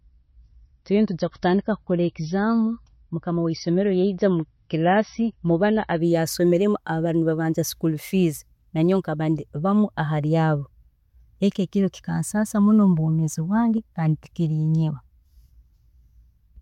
then nituja kutandika kukora ebizaamu, mukama weisomero yeija mu class, mubaana abu yasomeremu abakaba nibabanja school fees nanyowe nkaba mbarumu, ekyo ekiro kikansaasa muno mubwomeezi bwange kandi tindi kyebwa